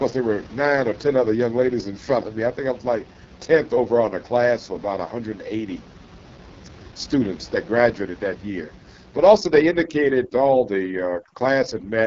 course, there were nine or ten other young ladies in front of me. I think I was like 10th overall in a class of about 180 students that graduated that year. But also, they indicated all the uh, class had met,